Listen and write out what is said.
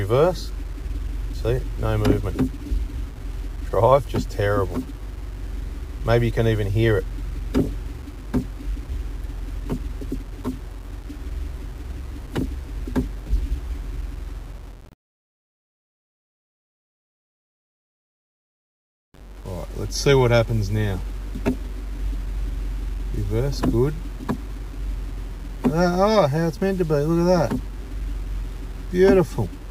reverse. See, no movement. Drive, just terrible. Maybe you can even hear it. Let's see what happens now. Reverse, good. Uh, oh, how it's meant to be, look at that. Beautiful.